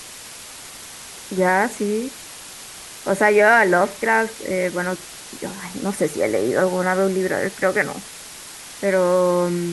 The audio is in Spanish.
Ya, sí. O sea, yo a Lovecraft, eh, bueno, yo ay, no sé si he leído alguna vez un libro, de él, creo que no. pero